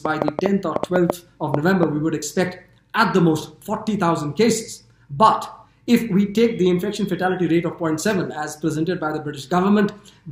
by the 10th or 12th of November, we would expect at the most 40,000 cases. But if we take the infection fatality rate of 0.7 as presented by the British government,